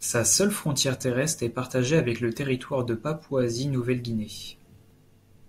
Sa seule frontière terrestre est partagée avec le territoire de Papouasie-Nouvelle-Guinée.